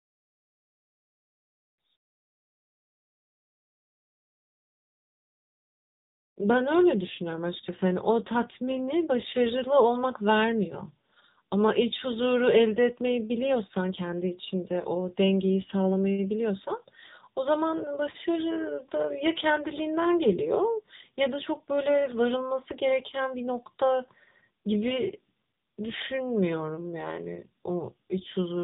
Ben öyle düşünüyorum açıkçası. Hani o tatmini başarılı olmak vermiyor. Ama iç huzuru elde etmeyi biliyorsan kendi içinde o dengeyi sağlamayı biliyorsan o zaman başarı da ya kendiliğinden geliyor ya da çok böyle varılması gereken bir nokta gibi düşünmüyorum yani o iç huzuru